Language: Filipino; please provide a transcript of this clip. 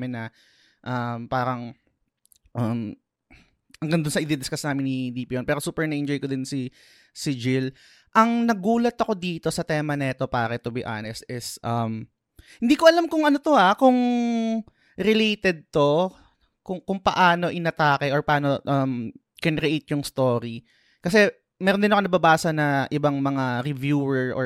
na, um, parang, um, hanggang dun sa i-discuss namin ni DP yun. Pero super na-enjoy ko din si, si Jill. Ang nagulat ako dito sa tema neto, pare, to be honest, is, um, hindi ko alam kung ano to ha, ah, kung related to kung kung paano inatake or paano um can create yung story. Kasi meron din ako nababasa na ibang mga reviewer or